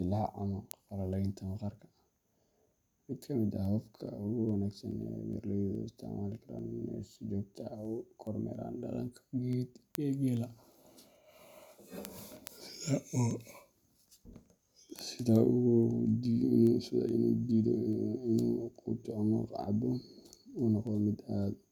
dillaac ama qallalaynta maqaarka. Mid ka mid ah hababka ugu wanaagsan ee beeraleydu u isticmaali karaan waa inay si joogto ah u kormeeraan dhaqanka guud ee geela, sida inuu diido inuu quuto ama cabbo, uu noqdo mid aad u